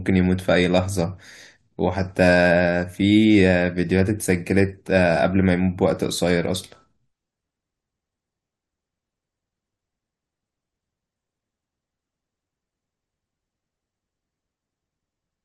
يموت في اي لحظة وحتى في آه، فيديوهات اتسجلت آه، قبل ما يموت بوقت قصير اصلا